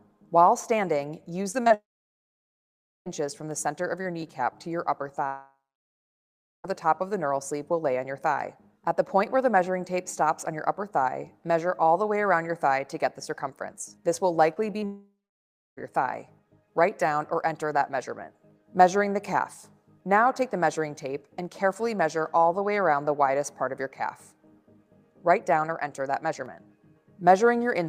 While standing, use the measuring inches from the center of your kneecap to your upper thigh. the top of the neural sleeve will lay on your thigh. At the point where the measuring tape stops on your upper thigh, measure all the way around your thigh to get the circumference. This will likely be your thigh. Write down or enter that measurement. Measuring the calf. Now take the measuring tape and carefully measure all the way around the widest part of your calf. Write down or enter that measurement. Measuring your